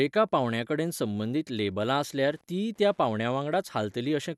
हरेका पावंड्याकडेन संबंदीत लेबलां आसल्यार तींय त्या पावंड्यावांगडाच हालतलीं अशें